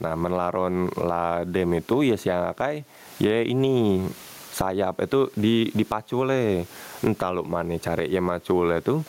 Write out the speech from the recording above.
na men laron la dem itu yo siang ahai ye ini sayap e itu di dipacol e, entah luk mane carek e ye macol e tu,